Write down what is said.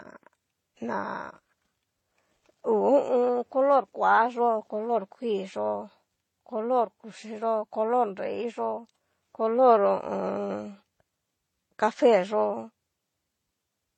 ná hu ho o on. color koa yó, color kui yó, color kuchii yó, color nrei yó, color ho o on. cafe yó,